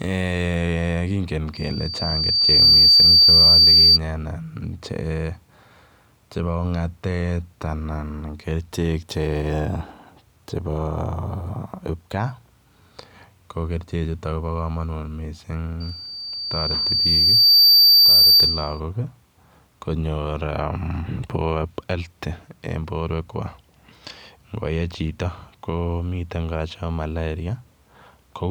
Eeh kongeen chaang missing kercheek chebo ongateet anan kercheek chebo kipkaa ko kercheek chutoon koba kamanut missing taretiik biik taretii lagook konyoor [healthy] en borwek kwaak ngo yee chitoo kou chambo malaria kou